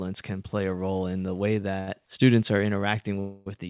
can play a role in the way that students are interacting with